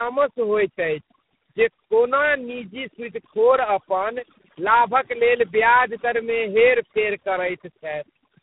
तामस होइत अछि जे कोना निजी सुदिखोर अपन लाभक लेल ब्याज दरमे हेरफेर करैत छथि।